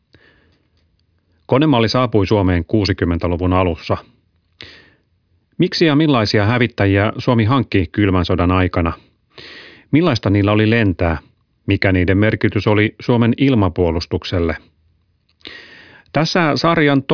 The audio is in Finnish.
Konemalli saapui Suomeen 60-luvun alussa. Miksi ja millaisia hävittäjiä Suomi hankki kylmän sodan aikana? Millaista niillä oli lentää? Mikä niiden merkitys oli Suomen ilmapuolustukselle – tässä sarjan